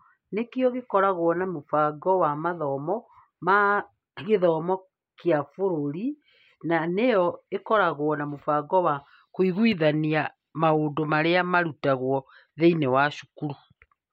nĩ kĩo gĩkoragwo na mũbango wa mathomo ma gĩthomo kĩa bũrũri na nĩ yo ĩkoragwo na mũbango wa kũiguithania maũndũ marĩa marutagwo thĩinĩ wa cukuru.